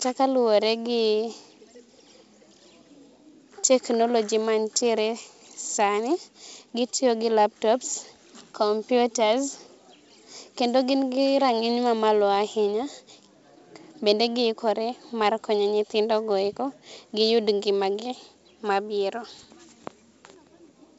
kaluwore gi teknoloji mantie sani, gitiyo gi laptop, kompiuta kendo gin gi rang'iny mamalo ahinya bende giikore mar konyo nythindogo eko giyud ngima gi mabiro.